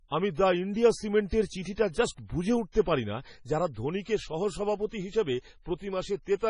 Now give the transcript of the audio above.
আমি the India সিমেন্টের চিঠিটা জাস্ট বুঝে উঠতে পারিনা, যারা ধোনিকে সহ সভাপতি হিসেবে প্রতি মাসে